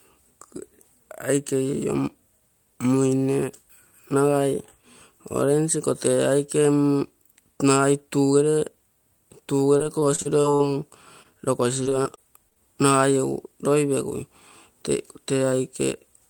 Aike iu-iomuine nagai osange iko tee aike ma nagai tugere kogiro egu lokosiro nagai egu loipegui, tee aike